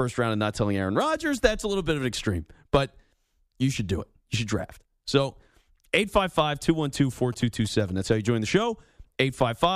first round and not telling Aaron Rodgers, that's a little bit of an extreme, but you should do it. You should draft. So 855 212 4227. That's how you join the show. 855